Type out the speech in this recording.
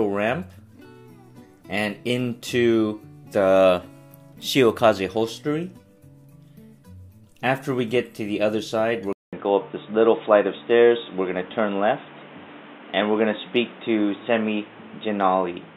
ramp and into uh, Shiokaze Hostelry. After we get to the other side, we're going to go up this little flight of stairs. We're going to turn left and we're going to speak to Semi Genali.